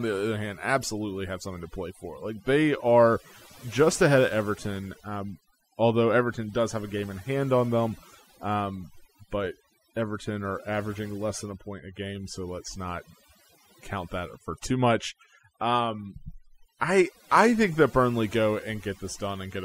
the other hand, absolutely have something to play for. Like they are just ahead of Everton. Um, although Everton does have a game in hand on them. Um, but Everton are averaging less than a point a game, so let's not count that for too much. Um, I I think that Burnley go and get this done and get